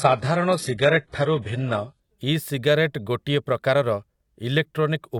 ସାଧାରଣ ସିଗାରେଟଠାରୁ ଭିନ୍ନ ଇ ସିଗାରେଟ୍ ଗୋଟିଏ ପ୍ରକାରର ଇଲେକ୍ଟ୍ରୋନିକ